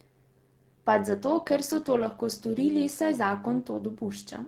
Pač zato, ker so to lahko storili, saj zakon to dopušča.